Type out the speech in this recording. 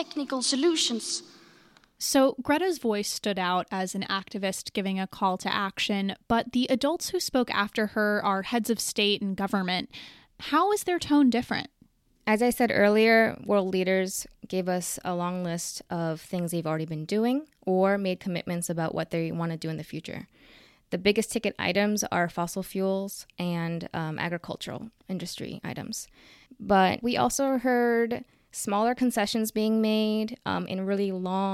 technical solutions? So, Greta's voice stood out as an activist giving a call to action, but the adults who spoke after her are heads of state and government. How is their tone different? As I said earlier, world leaders gave us a long list of things they've already been doing or made commitments about what they want to do in the future. The biggest ticket items are fossil fuels and um, agricultural industry items. But we also heard smaller concessions being made um, in really long,